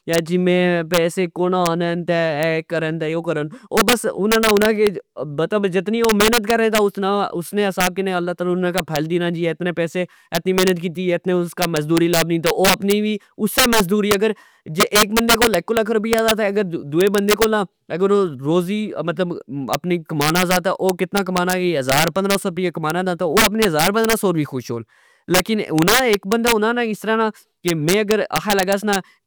یاجی میں پیسے کونا آنے تہ میں ،اہہ کرن تہ او کرن او بس انا نا اے ہونا کہ او جتنی مخنت کرنے اس حساب نال اللہ انا کی پھل دینا جی ۔اتنے پیسے اتنی مخنت کیتی اتنی مذدوری لبنی اسہ مذدوری اگر جے ایک بندے کول ایک کول ایک لکھ رپیا دا تہ اگر دوئے بندے کول نا روضی مطلب اپنی کمانا سا تہ او کتنا کمانا کہ ہزار پندرہ سو کمانا نا او اپنے ہزار پندرہ سو اپر وی خوش ہون ۔لیکن ہونا اک بندا ہونا اس طرع نا کہ میں اگر آکھن لگا نا